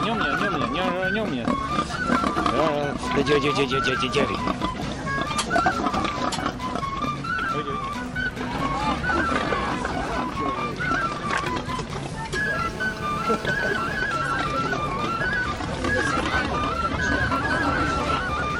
дядь, дядь, дядь, дядь, дядь,